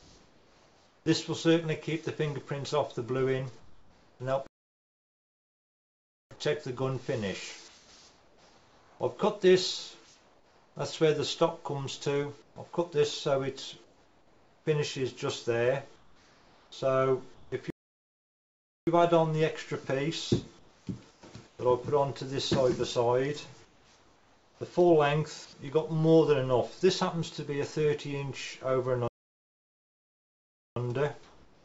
this will certainly keep the fingerprints off the bluing and help protect the gun finish I've cut this that's where the stock comes to I've cut this so it finishes just there so if you add on the extra piece that I put onto this side by side the full length you've got more than enough this happens to be a 30 inch over and under and there's certainly enough material there